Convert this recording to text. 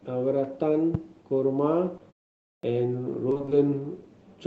Navratan Korma and Rogan